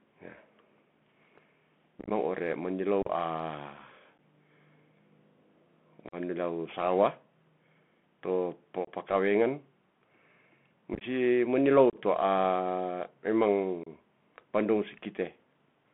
Memang ore meliow manilow sawah to popaka wengen, mesi menilow to memang pandung si kite.